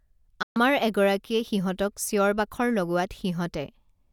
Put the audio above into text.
আমাৰ এগৰাকীয়ে সিহঁতক চিঁঞৰ বাখৰ লগোৱাত সিহঁতে